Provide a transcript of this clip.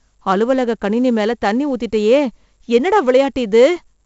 அலுவலக கணினி மேல தண்ணி ஊத்திட்டேயே, என்னடா விளையாட்டு இது?